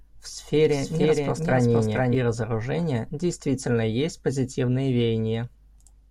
В сфере нераспространения и разоружения действительно есть позитивные веяния.